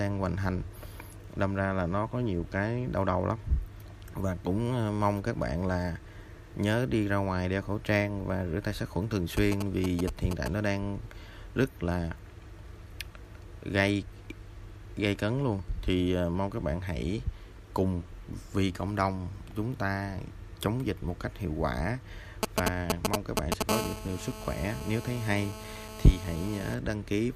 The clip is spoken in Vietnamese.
đang hoành hành đâm ra là nó có nhiều cái đau đầu lắm và cũng ờ, mong các bạn là nhớ đi ra ngoài đeo khẩu trang và rửa tay sát khuẩn thường xuyên vì dịch hiện tại nó đang rất là gây gây cấn luôn thì ờ, mong các bạn hãy cùng vì cộng đồng chúng ta chống dịch một cách hiệu quả và mong các bạn sẽ có được nhiều sức khỏe nếu thấy hay thì hãy nhớ đăng ký